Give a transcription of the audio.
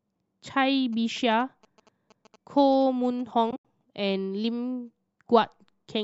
Cai Bixia Koh Mun Hong and Lim Guat Kheng